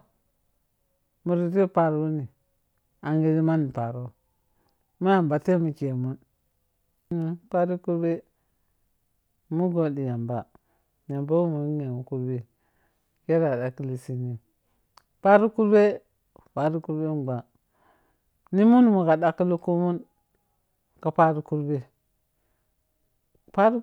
muri yi paro wuni anghije mari parom ma yamba temekemun em! Pari kurbe mu gode yamba, yamba weh munenmum kurbe khere a dakhe li sinim pari kurbe, pari karbo mbang ni mun munga dakdhili kumun ka pari kurbe pari